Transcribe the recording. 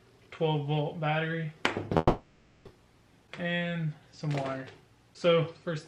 12 volt battery, and some wire. So first